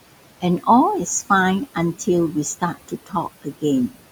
and all is fine until we start to talk again